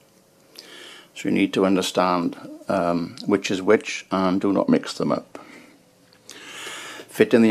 so you need to understand um, which is which and do not mix them up Fitting the